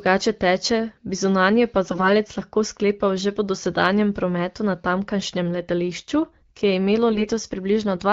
drugače teče, bi zunanji opazovalec lahko sklepal že po dosedanjem prometu na tamkajšnjem letališču, ki je imelo letos približno dva